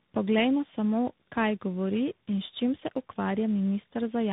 Poglejmo samo, kaj govori in s čim se ukvarja minister za